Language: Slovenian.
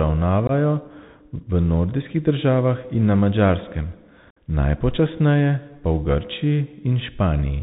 poravnavajo v nordijskih državah in na Madžarskem, najpočasneje pa v Grčiji in Španiji.